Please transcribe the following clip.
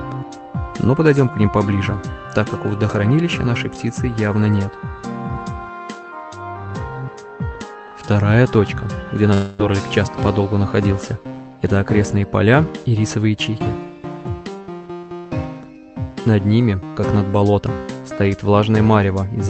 Но подойдем к ним поближе, так как у водохранилища нашей птицы явно нет. Вторая точка, где наш подорлик часто подолгу находился, это окрестные поля и рисовые чихи. Над ними, как над болотом, стоит влажное марево из-за